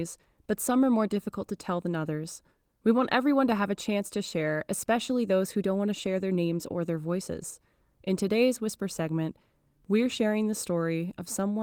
but some are more difficult to tell than others. We want everyone to have a chance to share, especially those who don't want to share their names or their voices. In today's Whisper segment, we're sharing the story of someone